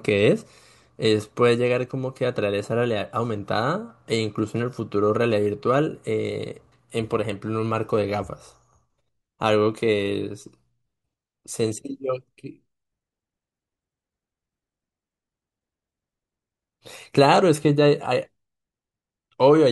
que es, es puede llegar como que a traer esa realidad aumentada e incluso en el futuro realidad virtual, eh, en por ejemplo en un marco de gafas. Algo que es sencillo. que- Claro, es que ya hay, Obvio,